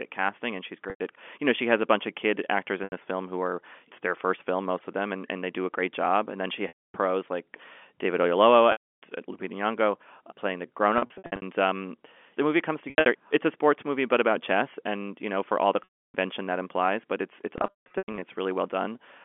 at casting and she's great at, you know, she has a bunch of kid actors in this film who are, it's their first film, most of them, and, and they do a great job. And then she pros like David Oyelowo Lupita Nyong'o playing the grown-ups. And um, the movie comes together. It's a sports movie, but about chess and, you know, for all the kind convention that implies, but it's, it's uplifting. It's really well done.